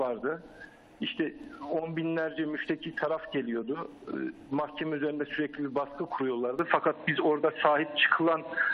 vardı. İşte on binlerce müşteki taraf geliyordu. E, mahkeme üzerinde sürekli bir baskı kuruyorlardı. Fakat biz orada sahip çıkılan